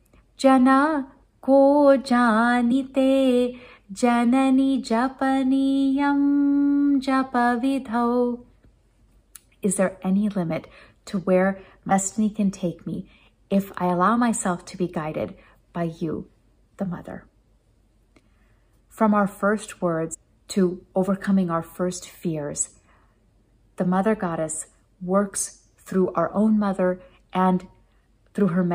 Jana ko te janani japaniyam japavidhau. Is there any limit to where my destiny can take me if I allow myself to be guided by you, the mother? From our first words to overcoming our first fears, the mother goddess works through our own mother and through her